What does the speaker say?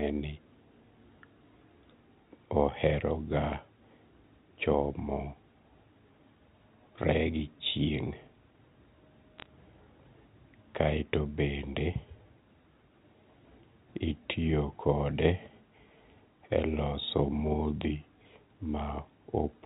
oheroga chomore gi chieng', kaeto bende itiyo kode e loso mothi ma